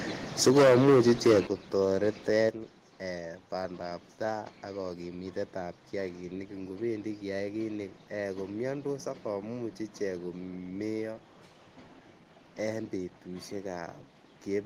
Sikomuch icheget kotoret en ee bandap taa ak kokimitetab kiagikinik ii ngobendi kiagik ko miondos ak komuch ichek komeyo en betushek ab